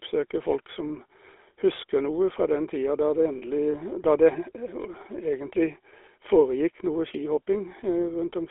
oppsøke folk som husker noe fra den tida da det endelig da det egentlig foregikk noe skihopping rundt